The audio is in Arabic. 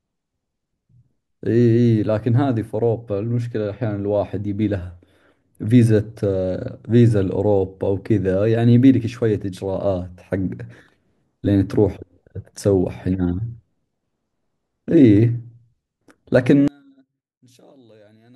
اي اي لكن هذه في اوروبا المشكلة احيانا الواحد يبي لها فيزا آه، فيزا لأوروبا وكذا يعني يبيلك شوية إجراءات حق لين تروح تتسوح هنا إيه لكن آه، إن شاء الله يعني أنا